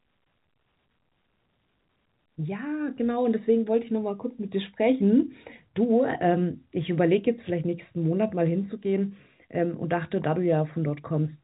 Ja, genau, und deswegen wollte ich noch mal kurz mit dir sprechen. Du, ähm, ich überlege jetzt vielleicht nächsten Monat mal hinzugehen ähm, und dachte, da du ja von dort kommst,